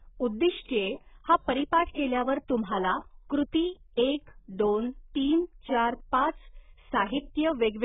उद्दिष्ट्ये हा परीपाठ केल्यावर तुम्हाला, कृती एक दोन तीन चार पाच साहित्य वेगवेगळ्या